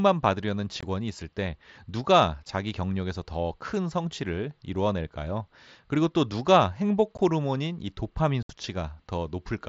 받으려는 직원이 있을 때 누가 자기 경력에서 더 큰 성취를 이루어낼까요? 그리고 또 누가 행복 호르몬인 이 도파민 수치가 더 높을까요?